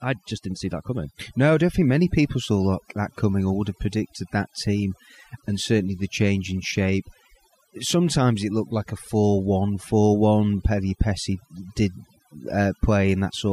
I just didn't see that coming. No, I don't think many people saw that coming or would have predicted that team and certainly the change in shape sometimes it looked like a 4 1 4 1. Pelupessy did uh, play in that sort